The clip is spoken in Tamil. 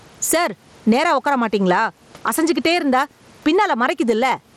சார், நேரா உக்கார மாட்டீங்களா? அசைஞ்சுக்கிடே இருந்தா பின்னால மறைக்குதுல்ல.